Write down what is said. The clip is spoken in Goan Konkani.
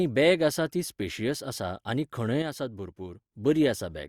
बॅग आसा ती स्पेशियस आसा आनी खणय आसात भरपूर, बरी आसा बॅग